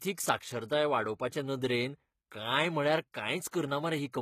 अर्थीक साक्षरताय वाडोवपाचे नदरेन कांय म्हळ्यार कांयच करना मरे ही